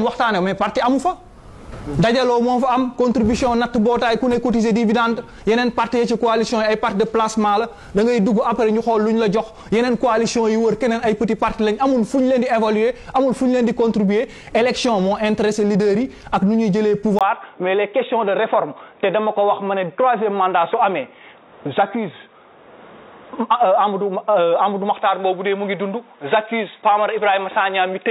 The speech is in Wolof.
waxtaane mais parti amu fa. dajaloo moo fa am contribution natt bootaay ku ne cotisé dividende yeneen parti yi ci coalition yi ay parti de placement la dangay ngay dugg après ñu xool lu la jox yeneen coalition yi wër keneen ay petit parti lañ amul fu ñu leen di évaluer amul fu ñu leen di contribuer élection moo intéressé leaders yi ak nu ñuy jëlee pouvoir mais les question de réforme te dama ko wax ma ne troisième mandat su amee j'accuse Ah, euh, Amadou euh, Amadou Makhtar Mbow bu dee mu ngi dund j'accuse Pamara Ibrahima Sagna mi